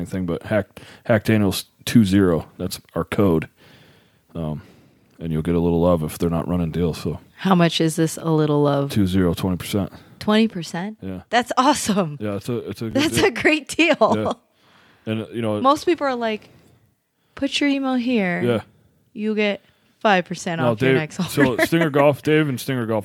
anything, but hack hack Daniels two zero. That's our code, um, and you'll get a little love if they're not running deals. So how much is this a little love? 0 20 percent. Twenty percent. Yeah, that's awesome. Yeah, it's a it's a that's deal. a great deal. Yeah. And you know, most people are like, put your email here. Yeah, you get five percent off Dave, your next offer. So Stinger Golf, Dave and Stinger Golf